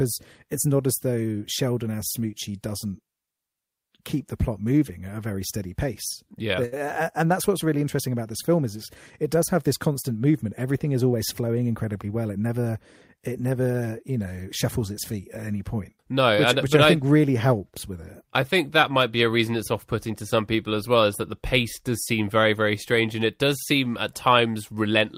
it's not as though Sheldon as Smoochy doesn't keep the plot moving at a very steady pace. Yeah. Uh, uh, and that's what's really interesting about this film is it's, it does have this constant movement. Everything is always flowing incredibly well. It never it never, you know, shuffles its feet at any point. No, which, and, which I, I think really helps with it. I think that might be a reason it's off-putting to some people as well is that the pace does seem very very strange and it does seem at times relentless